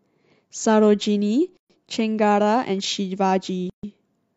Sarojini Chengara and Shivaji